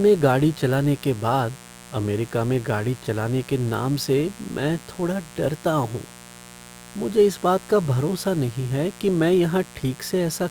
में गाड़ी चलाने के बाद अमेरिका में गाड़ी चलाने के नाम से मैं थोड़ा डरता हूँ । मुझे इस बात का भरोसा नहीं है कि मैं यहाँ ठीक से ऐसा